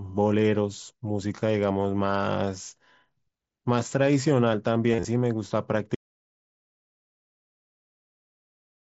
boleros, música digamos más, más tradicional también, sí me gusta practicar